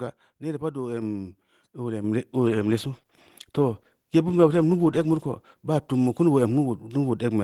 neere pad oo em lesu too yebbin bira beureu em nuu-bood egn beureu ko baa tun bu kunu ba en nuu-bood egn